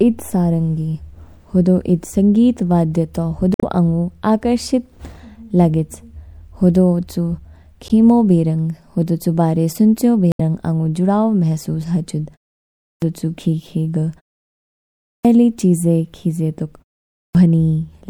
ईद सारंगी होदो ईद संगीत वाद्य तो, होदो आंगु आकर्षित लागेच। होदो चू खीमो बेरंग, होदो चू बारे सुन्चयो बेरंग आंगु जुडाव महसूस हाचिद। होदो चू खीखी ग ए ली चीज़े खीजे तुक ध्वनि,